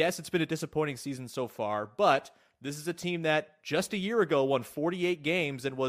Yes, it's been a disappointing season so far, but this is a team that just a year ago won 48 games and was